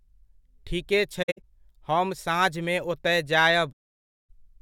ठीके छै! हम साँझमे ओतय जायब।